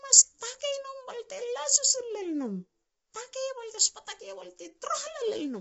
mas takei num bte la susul lel num. Takei balte spa takei balte trolha lel num.